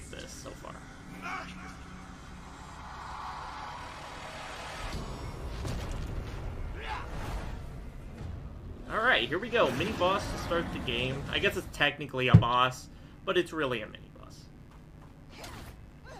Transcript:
this so far. Alright, here we go. Mini boss to start the game. I guess it's technically a boss, but it's really a mini